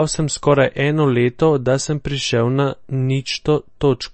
sem skoraj eno leto, da sem prišel na ničto točko.